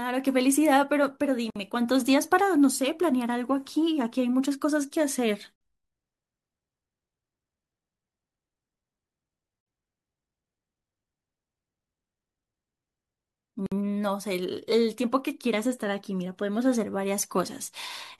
claro, qué felicidad, pero, pero dime, ¿cuántos días para, no sé, planear algo aquí? Aquí hay muchas cosas que hacer. No sé, el, el tiempo que quieras estar aquí, mira, podemos hacer varias cosas.